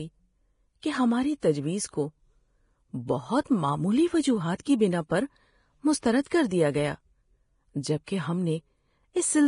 کہ ہماری تجویز کو بہت معمولی وجوہات کی بناء پر مسترد کر دیا گیا جبکہ ہم نے اس